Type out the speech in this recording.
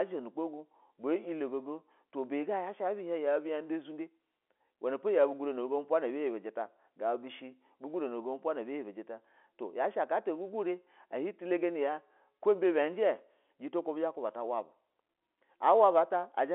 bazha nu ukpa gu bazha do ba ɛlɛogogo biyɛ ga abu hin yau bub a da uzu dɛ uwɛnɛ po yau bu guri na ogogo ubaa na ba aya bi jita gab u bishɛ bu gurɛ na ogogo ubaa na ba ayabi jita to yashɛ aka ata ahin gure hin ti lagani ya jito oko bizha ba kubo ta a wabu a wa bu ata azha